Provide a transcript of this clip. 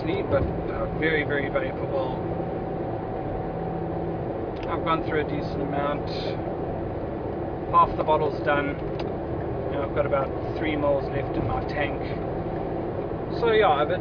but uh, very, very vaporable. I've gone through a decent amount. Half the bottle's done. I've got about three moles left in my tank. So yeah, I've at